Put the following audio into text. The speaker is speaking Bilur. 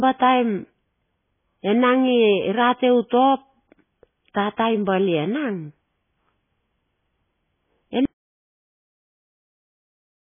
taem, enang i rate utua ap tata enam. Enang